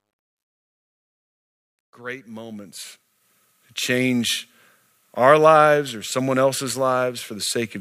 moments, great moments to change our lives or someone else's lives for the sake of